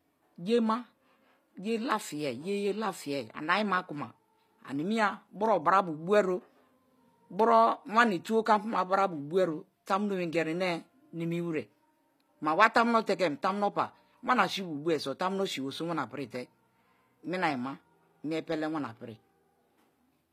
ye̱a ma, ye̱a lafiye ye̱a-ye̱a lafiye anayima kuma animiya buro obrabio buwaro, buro wani tuwo kon apuma bo buwaro tamunobe̱ te̱ke̱m tomuno pa wanima si̱bi̱o buwariso a ayima mie pele wana piri